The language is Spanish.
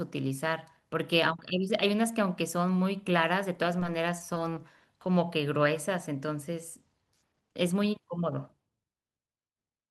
utilizar, porque aunque- hay, veces- hay unas que aunque son muy claras, de todas maneras son como que gruesas, entonces es muy incómodo.